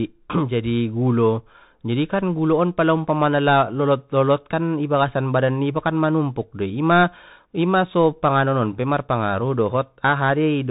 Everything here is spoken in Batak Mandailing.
jadi gulo, jadikan gulo on pala umpamana la-lolot lolot i bagasan badan niba kan manumpuk dei ima ima so panganon on pe marpangaruh dohot aha dei